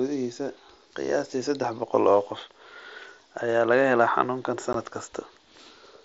gudihiisa, qiyaastii sedaax boqol oo qof ayaa laga helaa xanuunkan sannad kasta.